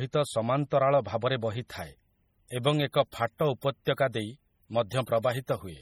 ସହିତ ସମାନ୍ତରାଳ ଭାବରେ ବହିଥାଏ ଏବଂ ଏକ ଫାଟ ଉପତ୍ୟକା ଦେଇ ମଧ୍ୟ ପ୍ରବାହିତ ହୁଏ ।